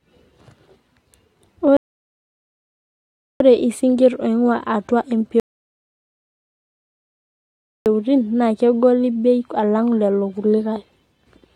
ore isinkir oing'uaa atua impeutin naa kegoli bei alang lelo kulikae